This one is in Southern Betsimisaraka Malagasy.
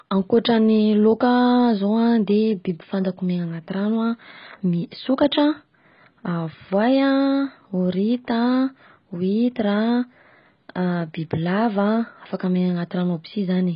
Ankoatran'ny lôka zao an, de biby fantako miaina anaty rano an, ny sokatra an, a voay an, horita an, huitre an, an bibilava an, afaka miaina anaty rano aby si izany.